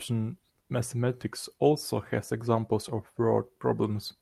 Egyptian mathematics also has examples of word problems.